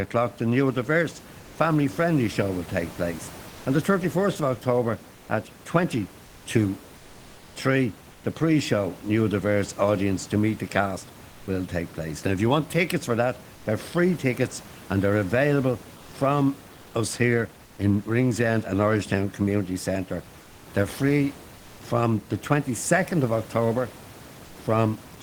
o'clock, the New Diverse Family Friendly Show will take place. And the 31st of October at 20 to 3, the pre show New Diverse audience to meet the cast will take place. Now, if you want tickets for that, they're free tickets and they're available from us here in Ringsend and Irishtown Community Centre. They're free from the 22nd of October from